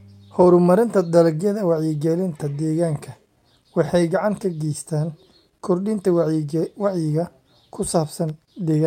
Horumarinta Dalagyada Wacyigelinta Deegaanka waxay gacan ka geystaan ??kordhinta wacyiga ku saabsan